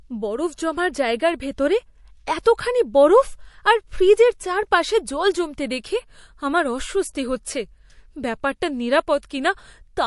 বরফ জমার জায়গার ভেতরে এতখানি বরফ আর ফ্রিজের চারপাশে জল জমতে দেখে আমার অস্বস্তি হচ্ছে; ব্যাপারটা নিরাপদ কিনা তা